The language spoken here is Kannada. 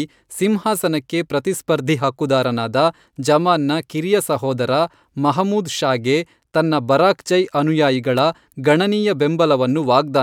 ಸಿಂಹಾಸನಕ್ಕೆ ಪ್ರತಿಸ್ಪರ್ಧಿ ಹಕ್ಕುದಾರನಾದ ಜಮಾನ್ನ ಕಿರಿಯ ಸಹೋದರ ಮಹಮೂದ್ ಷಾಗೆ ತನ್ನ ಬರಾಕ್ಜೈ ಅನುಯಾಯಿಗಳ ಗಣನೀಯ ಬೆಂಬಲವನ್ನು ವಾಗ್ದಾನ